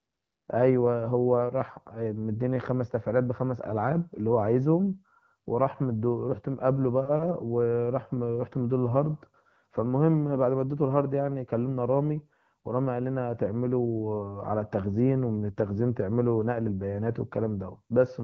ايوه هو راح آه، مديني خمس تفعيلات بخمس العاب اللي هو عايزهم وراح مدو رحت مقابله بقى وراح م... رحت مديله الهارد فالمهم بعد ما اديته الهارد يعني كلمنا رامي ورامي قال لنا تعملوا على التخزين ومن التخزين تعملوا نقل البيانات والكلام ده بس